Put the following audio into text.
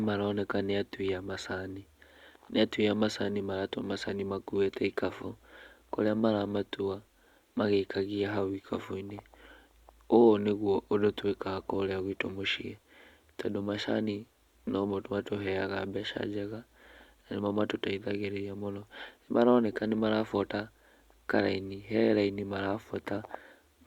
maroneka nĩ atui a macani. Nĩ atui a macani maratua macani makuĩte ikabu kũrĩa maramatua, magĩikagia hau ikabu-inĩ. Ũũ nĩguo ũndũ twĩkaga kũrĩa gwitũ mũciĩ, tondũ macani, nomo matũheaga mbeca njega, na nĩmo matũteithagĩrĩria mũno. Nĩ maroneka nĩ marabuata karaini, he raini marabuata